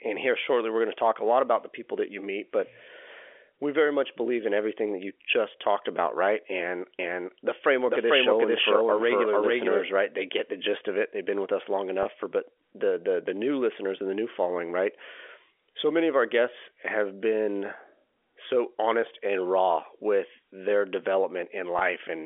and here shortly, we're going to talk a lot about the people that you meet, but we very much believe in everything that you just talked about, right? And the framework of this show and for our regular listeners, right? They get the gist of it. They've been with us long enough for but the the the new listeners and the new following, right? So many of our guests have been so honest and raw with their development in life and